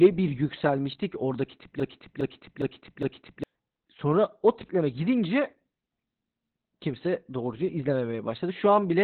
bir yükselmiştik oradaki tiplemesi Sonra o tipleme gidince kimse doğrucu izlememeye başladı. Şu an bile